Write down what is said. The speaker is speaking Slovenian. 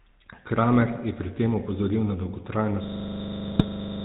Kramer je pri tem opozoril na dolgotrajnost